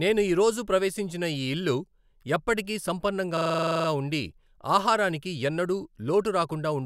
నేను ఈ రోజు ప్రవేశించిన ఈ ఇల్లు ఎప్పటికీ సంపన్నంగా ఉండి, ఆహారానికి ఎన్నడూ లోటు రాకుండా